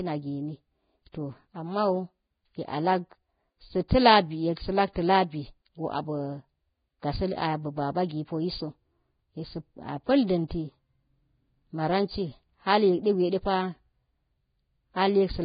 cina gini to aman yek a ak sta̱ labi, yek salak ta̱lasi go abi agasil gi, a bi banagi poyiso, yet sa, a pal danti maranchi har yek de gwe hal yek sa̱